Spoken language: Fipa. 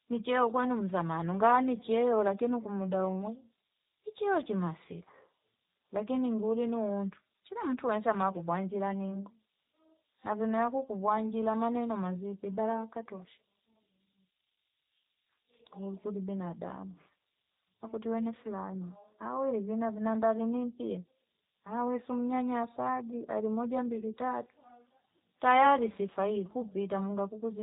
ncheo kwenu mzamano nganuu cheo lakini kumuda umwi nicheochi masila lakini ngulino untu chila mtu acha ma chivanjilani havino ya kuku kuvuanjila maneno mazipe baraka tosha, nko nkuli bina damu nakutuele fulaa awene na ndani nimpila awesimnyanyasaji ali moja mbili tatu, tyari sifa hii kukuita munga